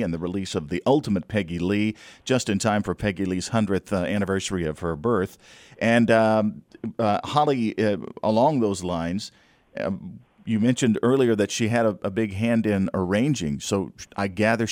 and the release of The Ultimate Peggy Lee, just in time for Peggy Lee's 100th uh, anniversary of her birth. And um, uh, Holly, uh, along those lines, um, you mentioned earlier that she had a, a big hand in arranging, so I gather